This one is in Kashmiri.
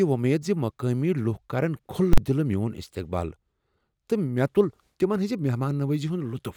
یہ وۄمیدٕ زِ مقٲمی لوٗکھ کرن کھلہٕ دلہٕ میون استقبال تہٕ مےٚ تُل تِمن ہٕنٛز مہمان نوٲزی ہنٛد لطف۔